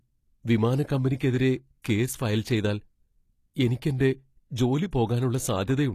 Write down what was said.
വിമാനക്കമ്പനിക്കെതിരെ case file ചെയ്താൽ, എനിക്ക് എന്റെ ജോലി പോകാനുള്ള സാധ്യതയുണ്ട്.